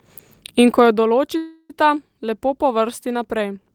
In ko jo določita, lepo po vrsti naprej.